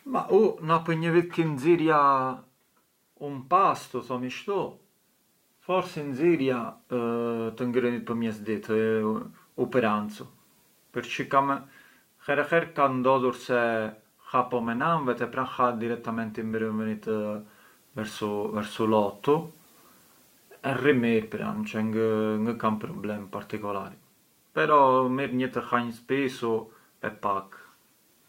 Ma u nga ki’ të nxirja un pastu thomi shtu, forsi nxirja të ngrënit për mjezdit, u pranzu, përçë herë e herë kam ndodhur se ha po menanvet e pran ha direttamenti mbrënvenit versu l’ottu e rri mirë pran, cioè ngë kam problem particolari, però ë mirë një të hanj spissu e pak.